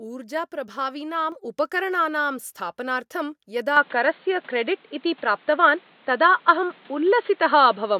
ऊर्जाप्रभावीनाम् उपकरणानां स्थापनार्थं यदा करस्य क्रेडिट् इति प्राप्तवान् तदा अहम् उल्लसितः अभवम्।